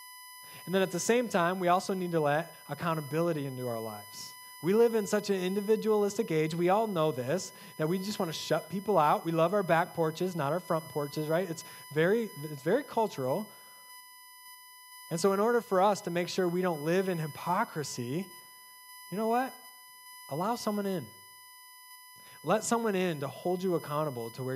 And then at the same time, we also need to let accountability into our lives. We live in such an individualistic age, we all know this, that we just want to shut people out. We love our back porches, not our front porches, right? It's very, it's very cultural. And so, in order for us to make sure we don't live in hypocrisy, you know what? Allow someone in. Let someone in to hold you accountable to where